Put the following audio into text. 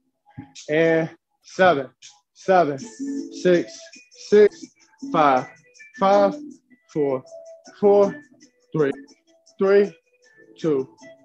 and seven, seven, six, six, five, five, four, four, three, three, two,